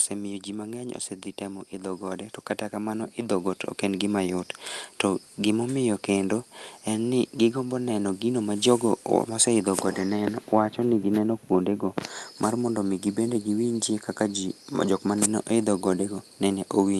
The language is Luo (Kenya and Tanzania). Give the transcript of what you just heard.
osemiyo jii mang'eny osedhi temo idho gode kata kamano idho got oken gimayot. To gima omiyo kendo en ni gigombo neno gima jogo moseidho gode neno, wachoni gineno kuonde go mar mondo mi gibende giwinjie kaka jok mane oidho gode go nene owinjo